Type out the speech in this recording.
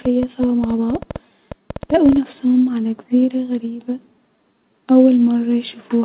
سوا مع بعض-لقو نفسهم علي جزيره -غريب-اول مره